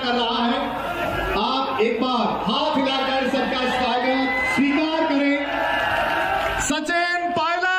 कर रहा है आप एक बार हाथ हिलाकर सबका